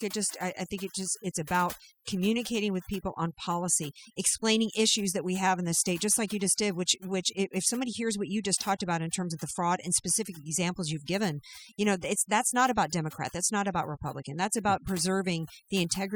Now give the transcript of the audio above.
it just, I, I, think it just, it's about communicating with people on policy, explaining issues that we have in the state, just like you just did, which, which if somebody hears what you just talked about in terms of the fraud and specific examples you've given, you know, it's, that's not about Democrat. That's not about Republican. That's about preserving the integrity